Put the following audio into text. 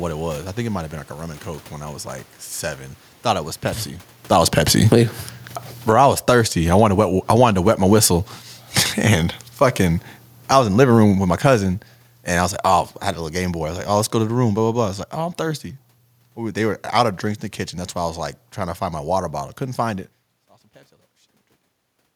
what it was. I think it might have been like a rum and coke when I was like seven. Thought it was Pepsi. Thought it was Pepsi. Wait. Bro, I was thirsty. I wanted to wet. I wanted to wet my whistle, and fucking, I was in the living room with my cousin, and I was like, oh, I had a little Game Boy. I was like, oh, let's go to the room. Blah blah blah. I was like, oh, I'm thirsty. They were out of drinks in the kitchen. That's why I was like trying to find my water bottle. Couldn't find it. Saw some Pepsi. I was like, oh, shit, let me drink that.